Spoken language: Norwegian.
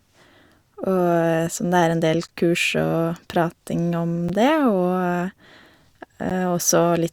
Og, sånn, det er en del kurs og prating om det, og og så litt